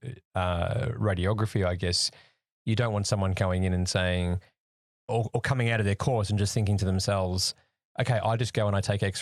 uh, radiography, I guess, you don't want someone going in and saying, or, or coming out of their course and just thinking to themselves, okay, I just go and I take x